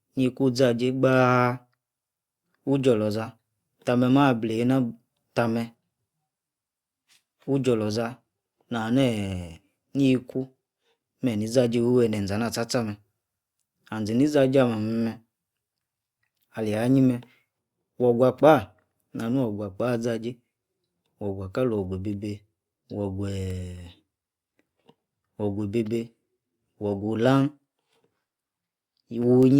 iza-ajie gba uja oloza tame ma bleh na tame uja olza na akaa yiku mem ni-za ajie ifufue ne eze mem and zi ni-iza ajie amem aleyi ayie mem wu kwa-kpa na-ham wukwa kpa iza-ejie wu-kwa kalor wu, kwa ebebeh wu-kwu ulang wujie